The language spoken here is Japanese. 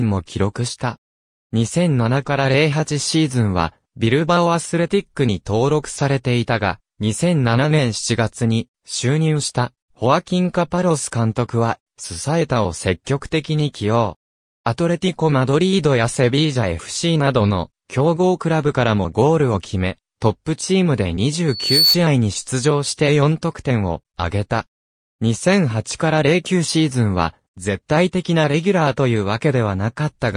も記録した。2007から08シーズンはビルバオアスレティックに登録されていたが、2007年7月に就任したホアキン・カパロス監督は、スサエタを積極的に起用。アトレティコ・マドリードやセビージャ FC などの強豪クラブからもゴールを決め、トップチームで29試合に出場して4得点を挙げた。2008から09シーズンは、絶対的なレギュラーというわけではなかった